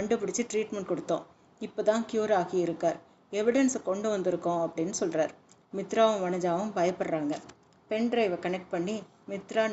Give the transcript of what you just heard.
கண்டுபிடிச்சி ட்ரீட்மெண்ட் கொடுத்தோம் இப்போ தான் க்யூர் ஆகியிருக்கார் எவிடன்ஸை கொண்டு வந்திருக்கோம் அப்படின்னு சொல்கிறார் மித்ராவும் வனஜாவும் பயப்படுறாங்க பென் ட்ரைவை கனெக்ட் பண்ணி மித்ரா